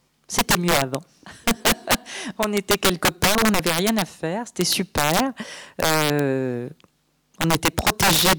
C'était mieux avant. on était quelque part où on n'avait rien à faire. C'était super. Euh, on était protégé